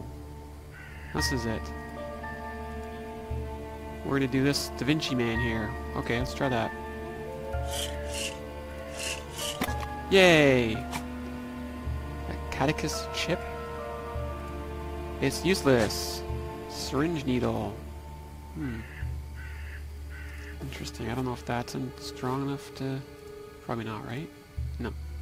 this is it. We're gonna do this Da Vinci Man here. Okay, let's try that. Yay! A catechist chip? It's useless. Syringe needle. Hmm. Interesting. I don't know if that's strong enough to... Probably not, right? No.